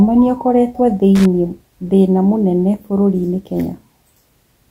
Ungumania ũkoretwo thĩĩna mũnene bũrũri-inĩ Kenya.